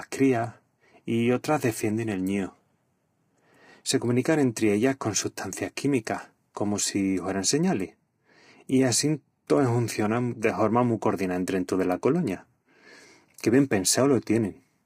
las crías i otras defiendin el ñíu. Se comunican entri ellas con sustancias químicas, comu si hueran señalis, i assín tó enhunciona de horma mu cordiná endrentu dela coloña..Qué bien pensau lo tienin!